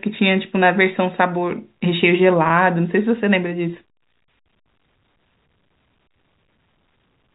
que tinha, tipo, na versão sabor recheio gelado. Não sei se você lembra disso.